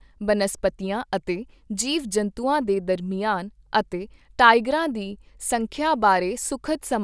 ਬਨਸਪਤੀਆਂ ਅਤੇ ਜੀਵ ਜੰਤੂਆਂ ਦੇ ਦਰਮਿਆਨ ਅਤੇ ਟਾਈਗਰਾਂ ਦੀ ਸੰਖਿਆ ਬਾਰੇ ਸੁਖਦ